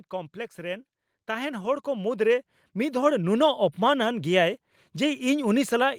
complex ᱨᱮᱱ ᱛᱟᱦᱮᱱ ᱦᱚᱲ ᱠᱚ ᱢᱩᱫᱨᱮ ᱢᱤᱫᱦᱚᱲ ᱱᱩᱱᱟᱹᱜ ᱚᱯᱚᱢᱟᱱ ᱼᱟᱱ ᱜᱮᱭᱟᱭ ᱡᱮ ᱤᱧ ᱩᱱᱤ ᱥᱟᱞᱟᱜ